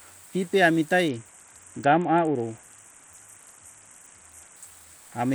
ite amita he gam awuro